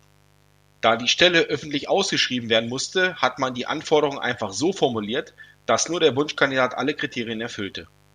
Da die Stelle öffentlich ausgeschrieben werden musste, hat man die Anforderungen einfach so formuliert, dass nur der Wunschkandidat alle Kriterien erfüllte.